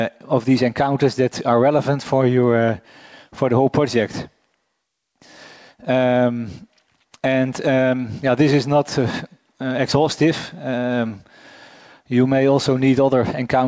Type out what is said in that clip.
of these encounters that are relevant for your uh, for the whole project. Um, and um, yeah, this is not uh, uh exhaustive. Um, you may also need other encounters